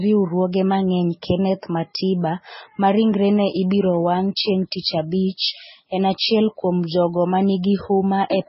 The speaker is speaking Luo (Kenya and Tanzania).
riwroge mang'eny Kenneth Matiba ma ringrene ibiro owang' chieng' tich abich, en achiel kuom jogo manigi huma e